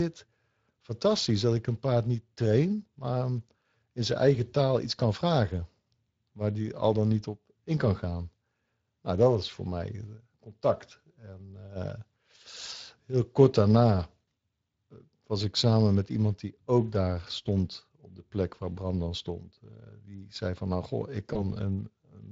dit? Fantastisch dat ik een paard niet train, maar in zijn eigen taal iets kan vragen waar die al dan niet op in kan gaan. Nou, dat is voor mij eh, contact. En eh, heel kort daarna eh, was ik samen met iemand die ook daar stond, op de plek waar Bram dan stond. die zei van, nou goh, ik kan een